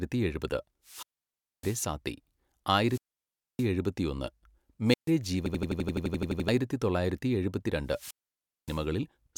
എഴുപത്, സാത്തി, ആയിരത്തി എഴുപത്തിയൊന്ന്, ജീവൻ ആയിരത്തി തൊള്ളായിരത്തി എഴുപത്തിരണ്ട്, സിനിമകളിൽ